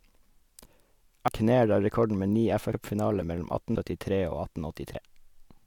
Kinnaird har rekorden med ni FA-cupfinaler mellom 1873 og 1883.